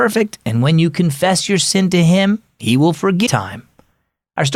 perfect, and when you confess your sin to Him, He will forgive time. Our